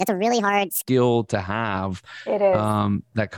That's a really hard skill to have. It is. Um, that